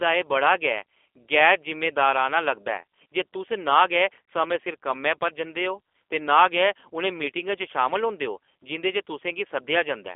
दा एह्‌ बड़ा गै गैर-जिम्मेदाराना लगदा ऐ जे तुस ना गै समें सिर कम्मै पर जंदे ओ ते ना गै उ'नें मीटिङें च शामल होंदे ओ जिं'दे च तुसें गी सद्देआ जंदा